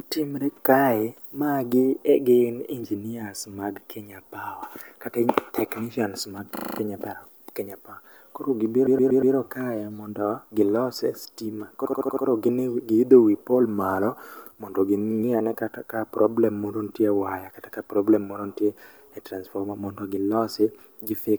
timre kae magi egin engineers mag Kenya Power kata technicians mag Kenya Power, Kenya Power. Koro gibiro kae mondo gilose stima koro gine giidho wi pole malo mondo ging'i ane kata ka problem moro nitie e waya. Kata ka problem moro nitie e transformer mondo gilose gi fix